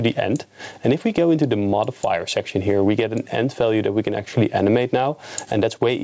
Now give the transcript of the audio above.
the end. And if we go into the modifier section here, we get an end value that we can actually animate now. And that's way